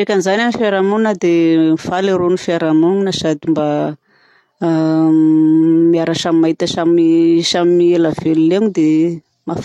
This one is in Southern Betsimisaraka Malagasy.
fiantraikan'izany amin'ny fiaraha-monina dia faly arô ny fiaraha-monina sady mba miara samy mahita samy ela velona eny dia